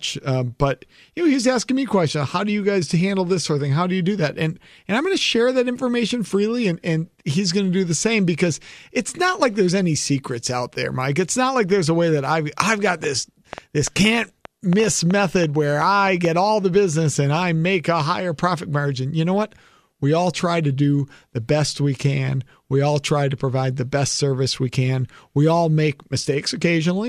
um, but you know, he's asking me questions. How do you guys handle this sort of thing? How do you do that? And and I'm going to share that information freely, and and he's going to do the same because it's not like there's any secrets out there, Mike. It's not like there's a way that I've I've got this this can't miss method where I get all the business and I make a higher profit margin. You know what? We all try to do the best we can. We all try to provide the best service we can. We all make mistakes occasionally.